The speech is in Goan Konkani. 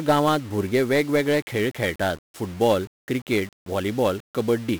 गांवांत भुरगे वेगवेगळे खेळ खेळटात फुटबॉल, क्रिकेट, व्हॉलीबॉल, कबड्डी